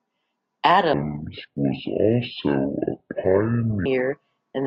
Adams was also a pioneer in